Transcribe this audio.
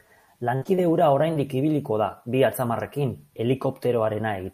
Lankide hura oraindik ibiliko da bi atzamarrekin helikopteroarena